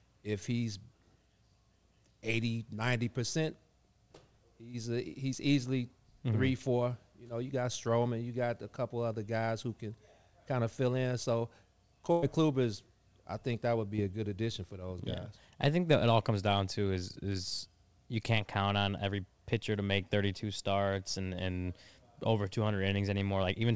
If he's 80, 90 percent, He's a, he's easily mm-hmm. three four. You know, you got Stroman, you got a couple other guys who can kind of fill in. So Corey Kluber is, I think that would be a good addition for those guys. Yeah. I think that it all comes down to is is you can't count on every pitcher to make 32 starts and and over 200 innings anymore. Like even